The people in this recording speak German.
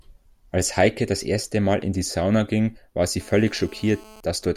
Als Heike das erste Mal in die Sauna ging, war sie völlig schockiert, dass dort